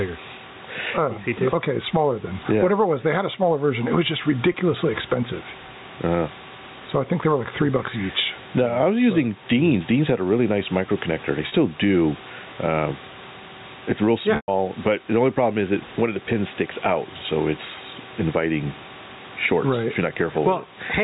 bigger. Uh, EC2. Okay, smaller than yeah. whatever it was. They had a smaller version. It was just ridiculously expensive. Uh-huh. So I think they were like three bucks each. No, I was so. using Dean's. Dean's had a really nice micro connector. They still do. Um, it's real small, yeah. but the only problem is it one of the pins sticks out, so it's inviting shorts right. if you're not careful. Well,